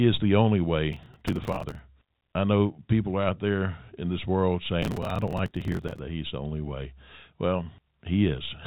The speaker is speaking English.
is the only way to the Father. I know people out there in this world saying, well, I don't like to hear that, that he's the only way. Well, he is.